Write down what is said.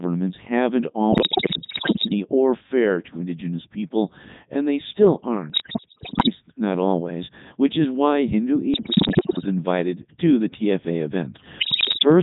governments haven't always been friendly or fair to indigenous people, and they still aren't, at least not always, which is why Hindou Ibrahim was invited to the TFA event. She first